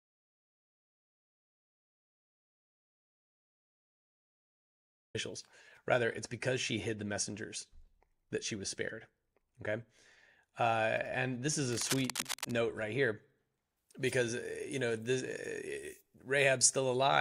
officials. Rather, it's because she hid the messengers that she was spared. Okay. Uh, and this is a sweet note right here because, uh, you know, this, uh, Rahab's still alive